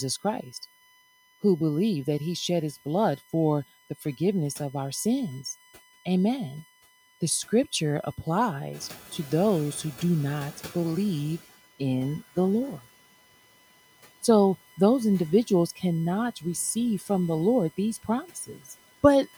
Christ, who believe that he shed his blood for the forgiveness of our sins. Amen. The scripture applies to those who do not believe in the Lord. So those individuals cannot receive from the Lord these promises. But